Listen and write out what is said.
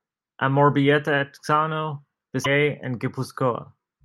Amorebieta-Etxano, Biscay and Gipuzkoa.